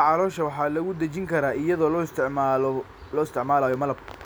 caloosha waxaa lagu dejin karaa iyadoo la isticmaalayo malab.